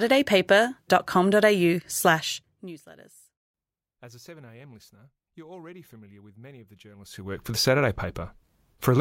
thesaturdaypaper.com.au slash newsletters. As a 7am listener, you're already familiar with many of the journalists who work for the Saturday paper. For a